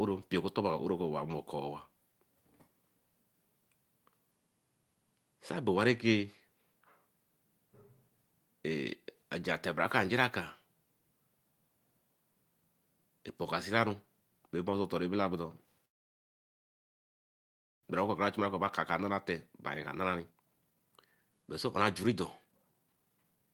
mpio oku ɔtɔ baa ka o’ro kɔ owa mɔ akaaowa. Sɛ abɛ owa rɛkɛ err. ajɛ atɛ bãrã aka njeri akaa, ɛpɔ kasira-ru bɛ ɛbaa oso ɔtɔɔ nɛ bɛla bɔþɔ-ɔ gbrreru kɔ ɔka kara chuma kɔ ba aka kanama atɛ bɛ ayẹ ka nara-e-ri.(But)ɔsɔ o-o rɛ ajun þɔ,